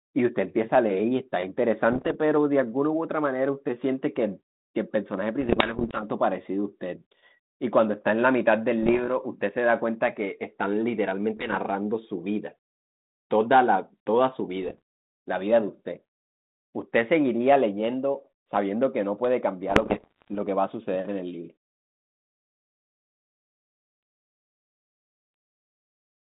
Y usted empieza a leer y está interesante, pero de alguna u otra manera usted siente que, que el personaje principal es un tanto parecido a usted. Y cuando está en la mitad del libro, usted se da cuenta que están literalmente narrando su vida, toda la, toda su vida, la vida de usted. Usted seguiría leyendo sabiendo que no puede cambiar lo que, lo que va a suceder en el libro.